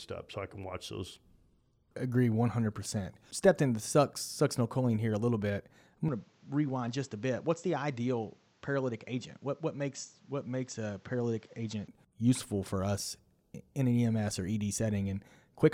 up, so I can watch those. Agree 100%. Stepped into sucks Sucks. No choline here a little bit. I'm going to rewind just a bit. What's the ideal paralytic agent? What what makes what makes a paralytic agent useful for us in an EMS or ED setting? And quick